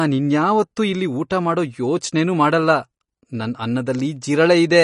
ನಾನ್ ಇನ್ಯಾವತ್ತೂ ಇಲ್ಲಿ ಊಟ ಮಾಡೋ ಯೋಚ್ನೆನೂ ಮಾಡಲ್ಲ, ನನ್ ಅನ್ನದಲ್ಲಿ ಜಿರಳೆ ಇದೆ!